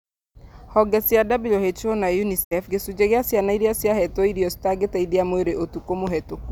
Honge cia (WHO na UNICEF) gĩcunjĩ kĩa ciana iria ciahetwo irio citangiteithia mwĩrĩ ũtukũ mũhetũku